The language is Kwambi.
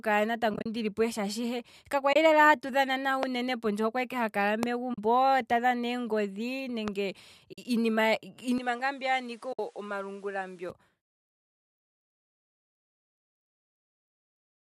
okukala ndili puhe shaashi he ka kwali lela uunene hatu dhana nahe, okwali ike ehole megumbo, ta dhana eengodhi nenge iinima mbi yanika omalungula mbyo,